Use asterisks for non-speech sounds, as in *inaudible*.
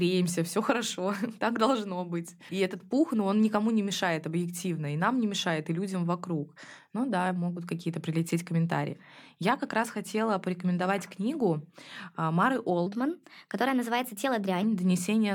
греемся, все хорошо. *laughs* так должно быть. И этот пух, ну, он никому не мешает объективно. И нам не мешает, и людям вокруг. Ну да, могут какие-то прилететь комментарии. Я как раз хотела порекомендовать книгу а, Мары Олтман, которая называется «Тело дрянь. Донесение